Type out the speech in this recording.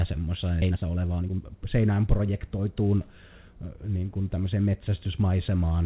semmoisen seinässä olevaan niin kuin seinään projektoituun niin kuin tämmöiseen metsästysmaisemaan